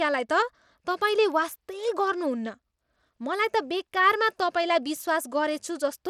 त तपाईँले वास्तै गर्नुहुन्न। मलाई त बेकारमा तपाईँलाई विश्वास गरेछु जस्तो